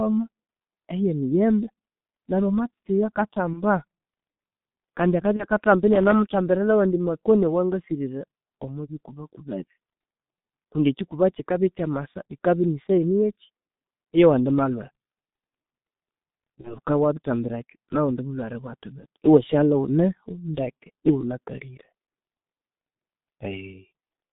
ehye miyembe neryo amatsitsi ayo akathamba. Kandi akabya akathamba inanemuthambira nawandi makoni owa ngasiriri omwo bikubakuba ebyu. Kundi ekyikuba kikabya kyamasa yikabya nisayini yekyi eyawandi malhwere. wuka wabirithambira ekyo nobundi bulhwere ibwathibitha iwasiyalha iwuneho ndeke iwunakalire eghe